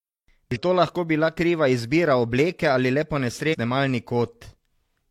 to lahko bila kriva izbira obleke ali le ponesrečen snemalni kot?